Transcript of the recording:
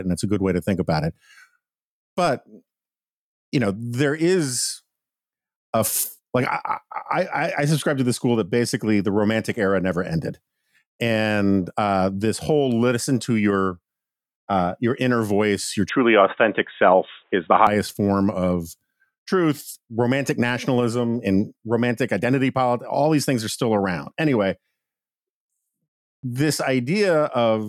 and it's a good way to think about it. But you know, there is a f- like I, I, I subscribe to the school that basically the Romantic era never ended, and uh, this whole listen to your uh, your inner voice, your truly authentic self, is the highest form of truth, romantic nationalism, and romantic identity politics, all these things are still around. Anyway, this idea of